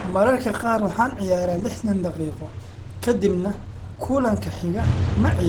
"Mararka qaar waxaan ciyaaraa lixtan daqiiqo ka dibna kulanka xiga ma